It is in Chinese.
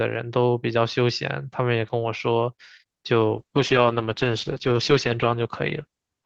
的人都比较休闲，他们也跟我说，就不需要那么正式，就休闲装就可以了。